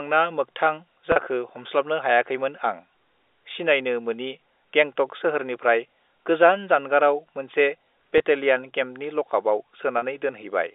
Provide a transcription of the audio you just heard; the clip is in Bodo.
मोगथां जाखो हमस्लाबनो हायाखैमोन आं सिनायनो मोनि गेंटक सोहोरनिफ्राय गोजान जानगाराव मोनसे बेटेलियान केम्पनि लकापआव सोनानै दोनहैबाय